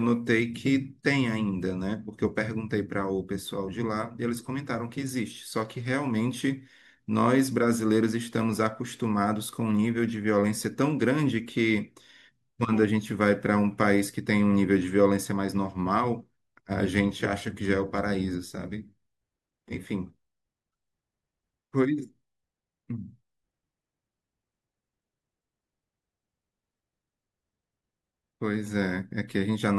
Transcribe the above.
notei que tem ainda, né? Porque eu perguntei para o pessoal de lá e eles comentaram que existe. Só que realmente nós brasileiros estamos acostumados com um nível de violência tão grande que quando a gente vai para um país que tem um nível de violência mais normal, a gente acha que já é o paraíso, sabe? Enfim. Pois. hum. Pois é, é que a gente já